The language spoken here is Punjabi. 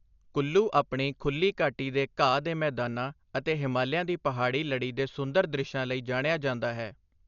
ਕੁੱਲੂ ਆਪਣੀ ਖੁੱਲ੍ਹੀ ਘਾਟੀ ਦੇ ਘਾਹ ਦੇ ਮੈਦਾਨਾਂ ਅਤੇ ਹਿਮਾਲਿਆ ਦੀ ਪਹਾੜੀ ਲੜੀ ਦੇ ਸੁੰਦਰ ਦ੍ਰਿਸ਼ਾਂ ਲਈ ਜਾਣਿਆ ਜਾਂਦਾ ਹੈ।